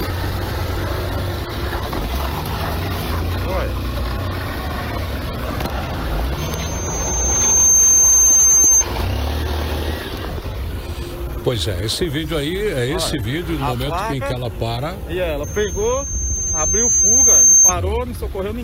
Olha. Pois é, esse vídeo aí é esse Olha, vídeo, no momento placa, em que ela para. E ela pegou, abriu fuga, não parou, não socorreu